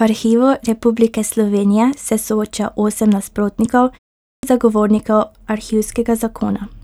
Arhivu Republike Slovenije se sooča osem nasprotnikov zagovornikov arhivskega zakona.